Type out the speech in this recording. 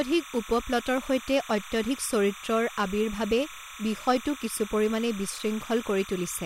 অত্যধিক উপ প্লটৰ সৈতে অত্যধিক চৰিত্ৰৰ আৱিৰ্ভাৱে বিষয়টো কিছু পৰিমাণে বিশৃংখল কৰি তুলিছে।